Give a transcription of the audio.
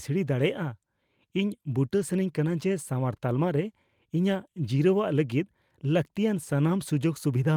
ᱵᱤᱥᱲᱤ ᱫᱟᱲᱮᱭᱟᱜᱼᱟ ? ᱤᱧ ᱵᱩᱴᱟᱹ ᱥᱟᱱᱟᱧ ᱠᱟᱱᱟ ᱡᱮ ᱥᱟᱶᱟᱨ ᱛᱟᱞᱢᱟ ᱨᱮ ᱤᱧᱟᱹᱜ ᱡᱤᱨᱟᱹᱣᱚᱜ ᱞᱟᱹᱜᱤᱫ ᱞᱟᱹᱠᱛᱤᱭᱟᱱ ᱥᱟᱱᱟᱢ ᱥᱩᱡᱳᱜᱼᱥᱩᱵᱤᱫᱷᱟ